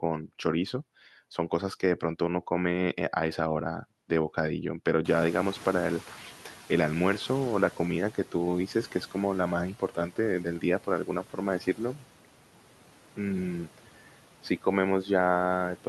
con chorizo. Son cosas que de pronto uno come eh, a esa hora de bocadillo, pero ya digamos para el, el almuerzo o la comida que tú dices que es como la más importante de- del día, por alguna forma decirlo, si comemos ya de